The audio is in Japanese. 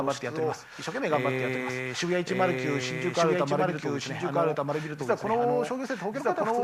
露出を一生懸命頑張ってやっております、え渋谷109新宿アルタ丸ビルとですねあの実はこの商業施設東京の方は普通